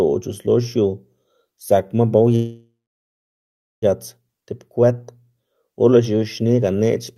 c̲h̲uslo xiu zakma ba uyats tib kwet. Or lëꞌ x̱u xni ganeꞌc̲h̲